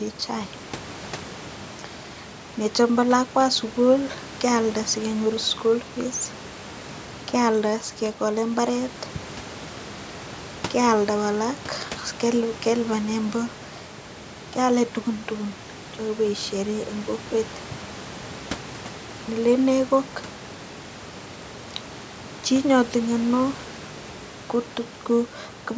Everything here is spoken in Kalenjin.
chaik yechombo lakwa sukul kealda sikenyor school fees kealda sikekole mbaret kealda kora kelibane kelibane mbo keale tugun tugun ye mi shere en kokwet nelenee kok chi notinye kok